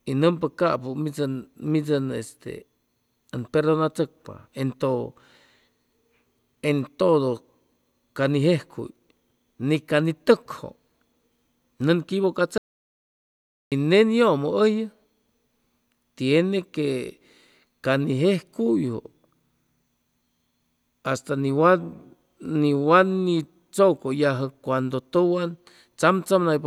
y nʉmpa capʉ mid ʉn mid ʉn este ʉn perdʉnachʉcpa entʉ en todo ca ni jejcuy ni ca ni tʉkjʉ nen quivʉcachʉcpa nen yʉmʉ hʉyʉ tiene que ca ni jejcuyjʉ hasta ni wa ni wa ni tzʉcʉyajʉ cuando tʉwan ni tzamtzamnaypa